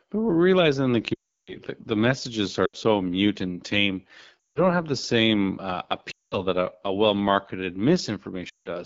But we're realizing in the that the messages are so mute and tame don't have the same uh, appeal that a, a well marketed misinformation does.